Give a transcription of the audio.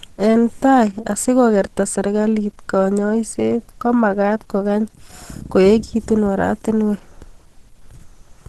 eng tai, asigogerta serikalit kanyuiset komagaat kogany koegigitu oratinwek